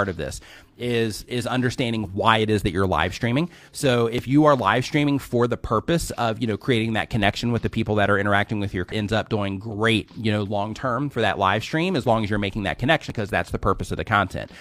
of this is is understanding why it is that you're live streaming. So if you are live streaming for the purpose of, you know, creating that connection with the people that are interacting with your ends up doing great, you know, long term for that live stream as long as you're making that connection because that's the purpose of the content.